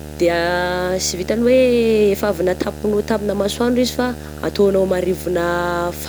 de sy vitan'ny hoe efa avy natapinao tamigna masoandro izy fa ataonao marivo na